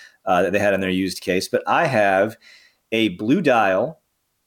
uh, that they had in their used case. But I have a blue dial